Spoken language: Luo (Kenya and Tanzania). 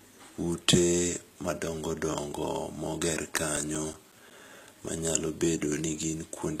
ute madongo dongo moger kanyo manyalo bedo ni gin